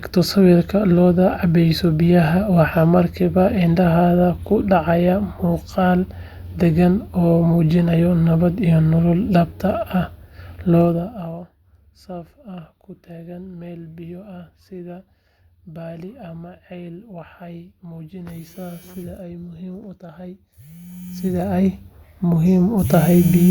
eegto sawirka lo’da cabaysa biyaha waxa markiiba indhahaaga ku dhaca muuqaal dagan oo muujinaya nabad iyo nolol dhabta ah lo’da oo saf ah u taagan meel biyo ah sida balli ama ceel waxay muujinayaan sida ay muhiim u tahay